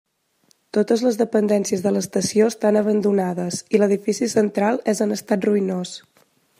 Totes les dependències de l'estació estan abandonades, i l'edifici central és en estat ruïnós.